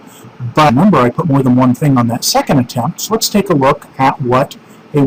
but remember, I put more than one thing on that second attempt, so let's take a look at what a